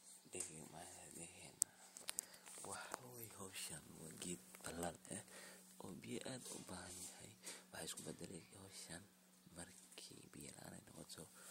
degmadhiina? waxaa weye xoosha waa gedd balad ehe oo biyo aad ubaaxan yahy waxey isubadalee howshan markey biyo laan noqoto